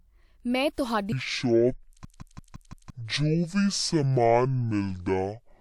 ਮੈਂ ਤੁਹਾਡੀ ਸ਼ੌਪ ਜੋ ਵੀ ਸਮਾਨ ਮਿਲਦਾ